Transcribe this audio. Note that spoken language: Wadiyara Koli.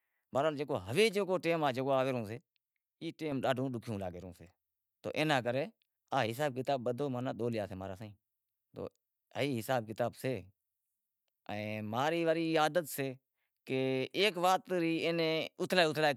برحال ہوی جکو ٹیم آوی رہیو شے ای ٹیم ڈاڈھو ڈوکھیو زائے رہیو سے، تو اینا کرے حساب کتاب بدہو ماناں ای حساب کتاب سے پنڑ ماں ری وری عادت سے کہ ایک وات ری اینیں اتھلائے اتھلائے